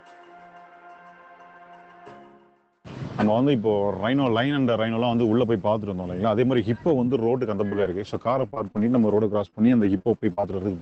நம்ம வந்து இப்போது ரைனோ லைன் அண்ட் ரைனோலாம் வந்து உள்ளே போய் பார்த்துட்டு இல்லைங்களா அதே மாதிரி ஹிப்போ வந்து ரோட்டுக்கு அந்த பக்கம் இருக்குது ஸோ காரை பார்க் பண்ணி நம்ம ரோடு கிராஸ் பண்ணி அந்த ஹிப்போ போய் பார்த்துட்டு